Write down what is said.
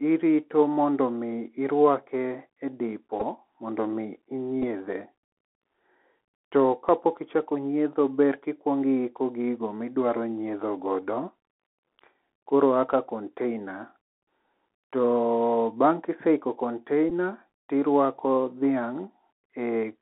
irito mondo omo irwake e dipo mondo omi inyiedhe. To kapok ichako nyiedho ber kikwongo iko gigo midwaro nyiedhogodo koro kaka konteina to bang' kiseiko konteina tirwako dhiang' e